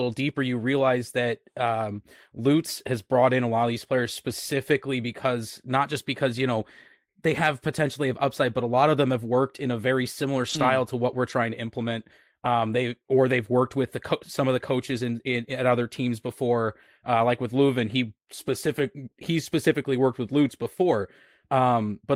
little deeper, you realize that um, Lutz has brought in a lot of these players specifically because not just because you know they have potentially have upside, but a lot of them have worked in a very similar hmm. style mm. to what we're trying to implement um, they or they've worked with the co- some of the coaches in, in at other teams before, uh, like with Löwen. He specific he specifically worked with Lutz before. Um, but